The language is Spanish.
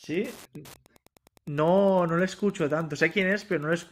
Sí, No, no le escucho tanto. Sé quién es, pero no le escucho